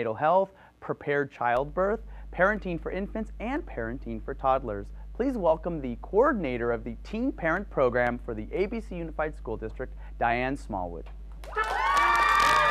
health, prepared childbirth, parenting for infants, and parenting for toddlers. Please welcome the coordinator of the Teen Parent Program for the ABC Unified School District, Diane Smallwood.